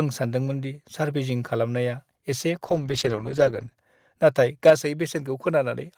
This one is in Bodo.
आं सानदोंमोन दि सार्भिसिं खालामनाया एसे खम बेसेनावनो जागोन, नाथाय गासै बेसेनखौ खोनानानै